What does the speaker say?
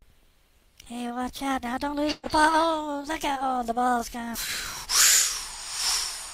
Hey, watch out now. Don't lose the ball. Oh, look out. Oh, the balls gone.